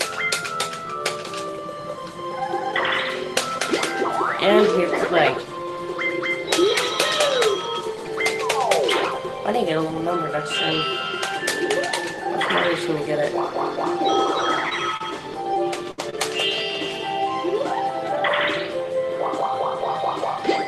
I need to get a little number next turn. I'm just gonna get it.